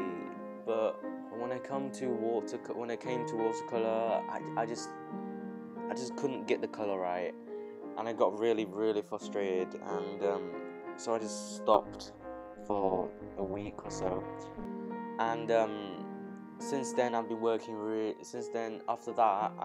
but when I come to water, when I came to watercolor, I, I just, I just couldn't get the color right, and I got really, really frustrated, and um, so I just stopped for a week or so and um, since then I've been working re- since then after that